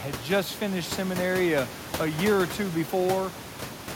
had just finished seminary a, a year or two before.